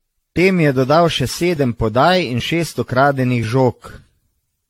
Tem je dodal še sedem podaj in šest ukradenih žog.